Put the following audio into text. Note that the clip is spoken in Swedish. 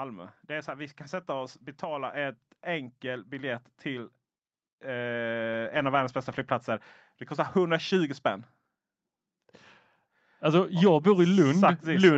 Malmö. Det är så här, vi kan sätta oss, betala ett enkel biljett till eh, en av världens bästa flygplatser. Det kostar 120 spänn. Alltså jag bor i Lund. Saxis, Lund,